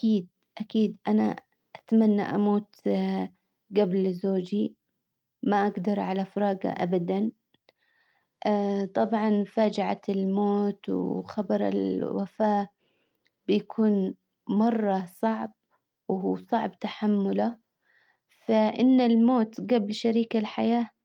اكيد اكيد انا اتمنى اموت جبل زوجي ما اقدر على فراجه ابدا طبعا فاجعة الموت وخبر الوفاة بيكون مرة صعب صعب تحمله فان الموت قبل شريك الحياة